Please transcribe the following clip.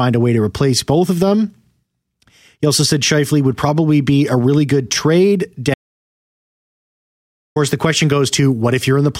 find a way to replace both of them. He also said Scheifele would probably be a really good trade deadline course, the question goes to what if you're in the